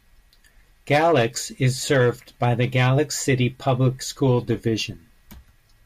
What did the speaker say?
Galax is served by the Galax City Public School Division.